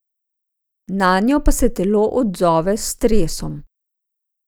Nanje pa se telo odzove s stresom.